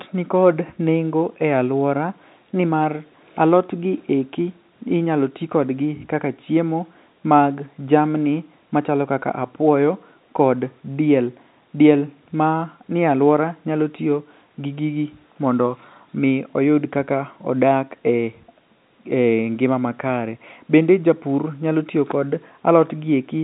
nikod nengo e alwora nimar alotgi eki inyalo tikodgi kaka chiemo mag jamni machalo kaka apuoyo kod diel. Diel mani alwora nyalo tiyo gi gigi mondo mi oyud kaka odak e ngima makare. Bende japur nyalo tiyo kod alotgi eki